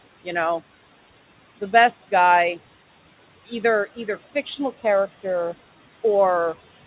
You know, the best guy, either either fictional character or